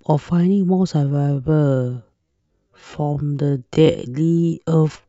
of finding more survivors from the deadly